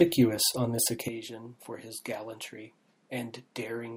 conspicuous on this occasion for his gallantry, and daring